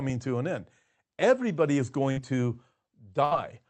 coming to an end. Everybody is going to die.